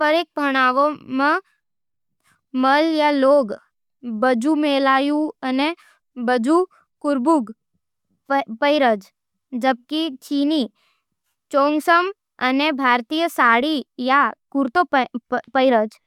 पहनावा में मलय लोग बजु मेलायू अने बजु कुर्बुंग पहरें, जबकि चीनी चोंगसम अने भारतीय साड़ी या कुर्ता पहरें।